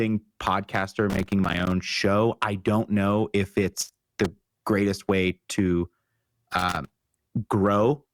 podcaster making my own show, I don't know if it's the greatest way to um, grow,